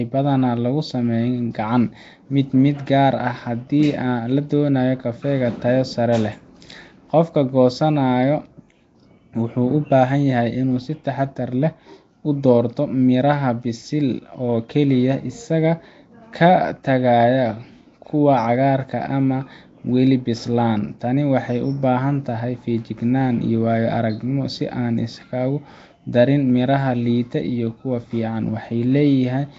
badanaa lagu sameeyaa gacan mid mid gaar ahaan haddii la doonayo kafeeg tayo sare leh. Qofka goosanaya wuxuu u baahan yahay in uu si taxaddar leh u doorto miraha bisil oo keliya, isagoo ka tagaya kuwa cagaarka ah ama weli bislaan. Tani waxay u baahan tahay feejignaan iyo waayo-aragnimo si aan la iskugu darin miraha liita iyo kuwa fiican, maxaa yeelay